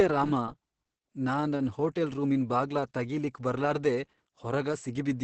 ರಾಮಾ, ನಾ ನನ್ ಹೋಟಲ್ ರೂಮಿನ್ ಬಾಗ್ಲಾ ತಗೀಲಿಕ್ ಬರ್ಲಾರ್ದೇ ಹೊರಗ ಸಿಗಿಬಿದ್ದೀನಿ